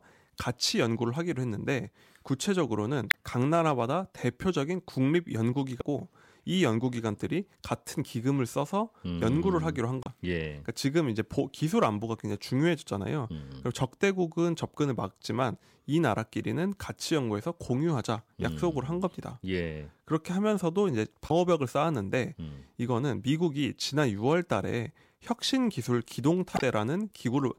같이 연구를 하기로 했는데 구체적으로는 각 나라마다 대표적인 국립 연구기관을 하고 이 연구 기관들이 같은 기금을 써서 음. 연구를 하기로 한 예. 그러니까 지금 이제 보, 기술 안보가 굉장히 중요해졌잖아요. 음. 그리고 적대국은 접근을 막지만 이 나라끼리는 같이 연구해서 공유하자 약속을 음. 한 겁니다. 예. 그렇게 하면서도 이제 방어벽을 쌓았는데 음. 이거는 미국이 지난 6월 달에 혁신 기술 기동 타격대라는 기구를